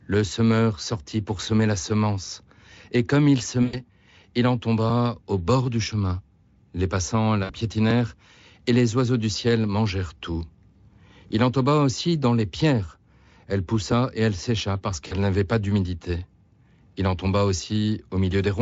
Le semeur sortit pour semer la semence, et comme il semait, il en tomba au bord du chemin. Les passants la piétinèrent, et les oiseaux du ciel mangèrent tout. Il en tomba aussi dans les pierres. Elle poussa et elle sécha parce qu'elle n'avait pas d'humidité. Il en tomba aussi au milieu des